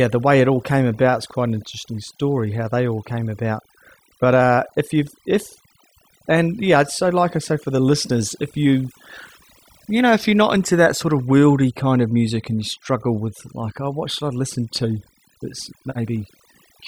the way it all came about is quite an interesting story how they all came about. But uh, if you've if and yeah, so like I say for the listeners, if you you know if you're not into that sort of worldly kind of music and you struggle with like, oh, what should I listen to? That's maybe